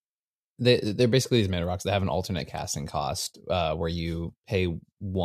they they're basically these mana rocks that have an alternate casting cost uh, where you pay one